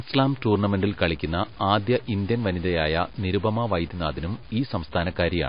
Slam ടൂർണമെന്റിൽ കളിക്കുന്ന ആദ്യ ഇന്ത്യൻ വനിതയായ നിരുപമ വൈദ്യനാഥനും ഈ സംസ്ഥാനക്കാരിയാണ്.